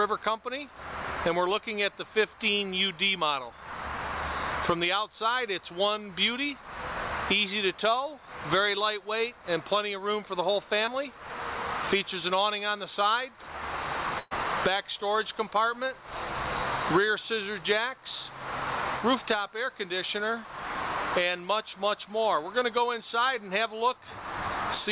River company and we're looking at the 15UD model. From the outside it's one beauty, easy to tow, very lightweight and plenty of room for the whole family. Features an awning on the side, back storage compartment, rear scissor jacks, rooftop air conditioner, and much, much more. We're going to go inside and have a look See